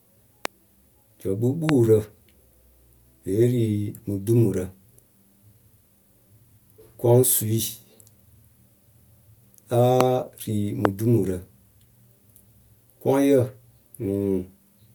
jɔkpukpuurǝ lée ri mɨ dumurǝ Kɔŋsui, láa ri mɨ dumurǝ, kɔŋyǝ mɨŋ ŋwʊ